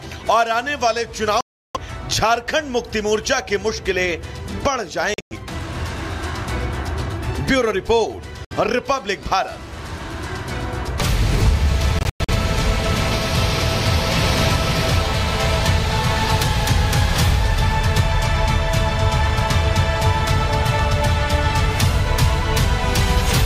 और आने वाले चुनाव झारखंड मुक्ति मोर्चा की मुश्किलें बढ़ जाएंगी ब्यूरो रिपोर्ट रिपब्लिक भारत